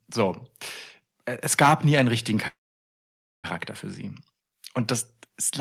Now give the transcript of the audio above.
so. Äh, es gab nie einen richtigen Charakter für sie. Und das ist